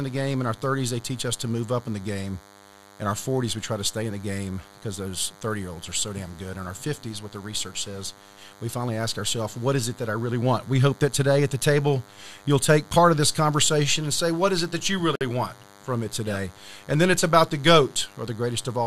the game. In our 30s, they teach us to move up in the game. In our 40s, we try to stay in the game because those 30 year olds are so damn good. In our 50s, what the research says, we finally ask ourselves, what is it that I really want? We hope that today at the table, you'll take part of this conversation and say, what is it that you really want? From it today. And then it's about the GOAT or the greatest of all